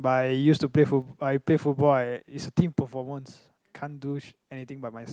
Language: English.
but I used to play foot I play football I it's a team performance I can't do shit anything by